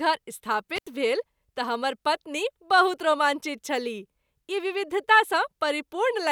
स्थापित भेल तऽ हमर पत्नी बहुत रोमांचित छलीह। ई विविधता स परिपूर्ण